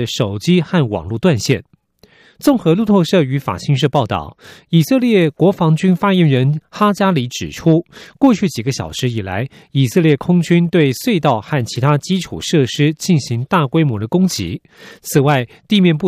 手机和网络断线。综合路透社与法新社报道，以色列国防军发言人哈加里指出，过去几个小时以来，以色列空军对隧道和其他基础设施进行大规模的攻击。此外，地面部